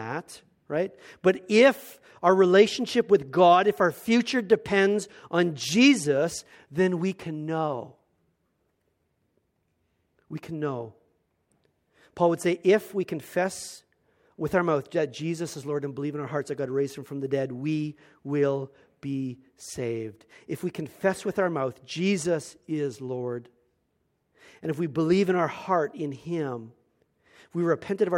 that right? But if our relationship with God, if our future depends on Jesus, then we can know. We can know. Paul would say, if we confess with our mouth that Jesus is Lord and believe in our hearts that God raised him from the dead, we will be saved. If we confess with our mouth, Jesus is Lord, and if we believe in our heart in him, we repented of our